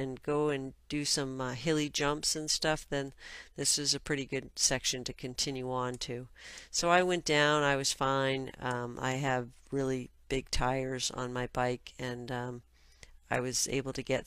and go and do some uh, hilly jumps and stuff, then this is a pretty good section to continue on to. So I went down, I was fine. Um, I have really big tires on my bike and um, I was able to get